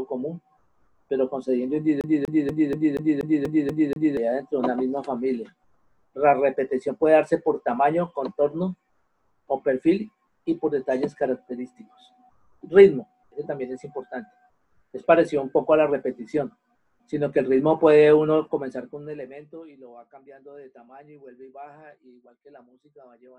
común, pero concediendo individualidad dentro de una misma familia. La repetición puede darse por tamaño, contorno o perfil y por detalles característicos. Ritmo, también es importante. Es parecido un poco a la repetición, sino que el ritmo puede uno comenzar con un elemento y lo va cambiando de tamaño y vuelve y baja, igual que la música va